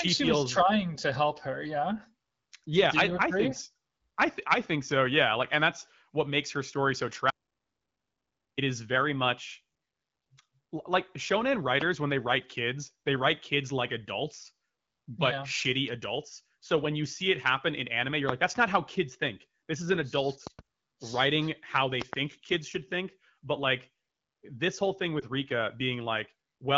she, she feels, was trying to help her. Yeah. Yeah. I, I, think, I, th- I think so. Yeah. Like, and that's what makes her story so tragic it is very much like shonen writers when they write kids they write kids like adults but yeah. shitty adults. So when you see it happen in anime, you're like, that's not how kids think. This is an adult writing how they think kids should think. But like this whole thing with Rika being like,